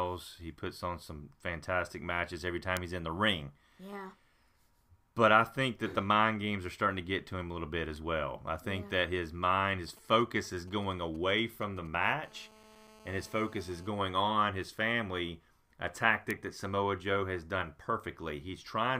He puts on some fantastic matches every time he's in the ring. Yeah. But I think that the mind games are starting to get to him a little bit as well. I think yeah. that his mind, his focus is going away from the match, and his focus is going on his family, a tactic that Samoa Joe has done perfectly. He's trying